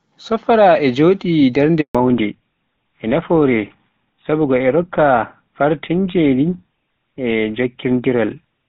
Safaara e jogii darnde mawnde e nafoore, sibuga e rokka fartaŋŋeeji e jokkondiral